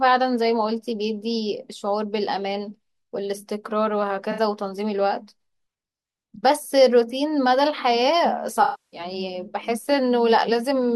فعلا زي ما قلتي بيدي شعور بالأمان والاستقرار وهكذا وتنظيم الوقت بس الروتين مدى الحياة صعب يعني بحس انه لا لازم من